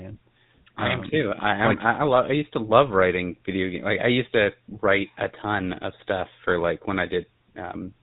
man. I am um, too. I like, I, I used to love writing video games. Like I used to write a ton of stuff for like when I did um,